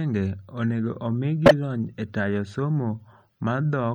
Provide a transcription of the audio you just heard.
gwenge onego omigi lony e tayo somo mmar dhok